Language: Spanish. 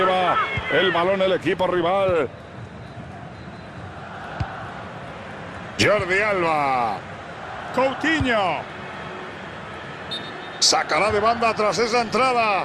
lleva el balón el equipo rival. Jordi Alba. Coutinho. Sacará de banda tras esa entrada.